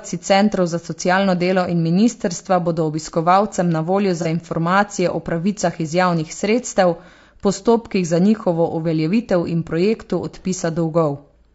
centrov za socialno delo in ministrstva bodo obiskovalcem na voljo za informacije o pravicah iz javnih sredstev, postopkih za njihovo uveljavitev in projektu odpisa dolgov.